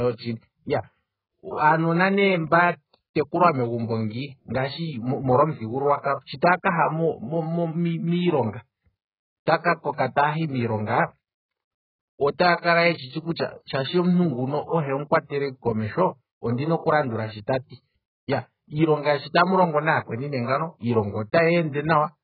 otshini, aanona ne mba ya tekulwa megumbo ngii, ngaashi molwa omuthigululwa kalo, shi taa kaha mi- mi- miilonga taa kakoka taahi miilonga otaa kala yeshishi kutya shaashi omuntu nguno ohe omukwateli komesho ondina okulandula sho tati, shi tamu longo naya kweni nee ngano iilonga otayi ende nawa,